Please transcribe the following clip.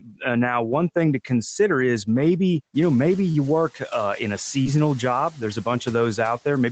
Uh, now, one thing to consider is maybe, you know, maybe you work uh, in a seasonal job. There's a bunch of those out there. Maybe